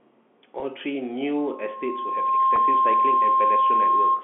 all three new estates will have extensive cycling and pedestrian networks